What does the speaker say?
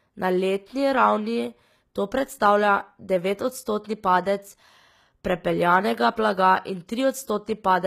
Na letni ravni to predstavlja devetodstotni padec prepeljanega blaga in triodstotni